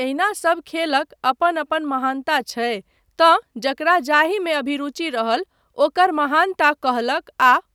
एहिना सबखेलक अपन अपन महानता छै तँ जकरा जाहिमे अभिरुचि रहल ओकर महानता कहलक आ